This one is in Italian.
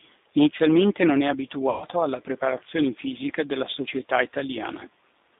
Inizialmente non è abituato alla preparazione fisica della società italiana.